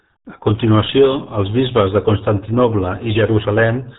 A continuació els bisbes de Constantinoble i Jerusalem